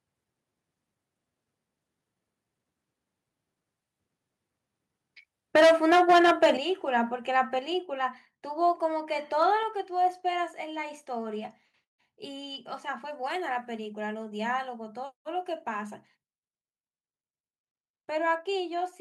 pero fue una buena película, porque la película tuvo como que todo lo que tú esperas en la historia. Y, o sea, fue buena la película, los diálogos, todo todo lo que pasa. Pero aquí yo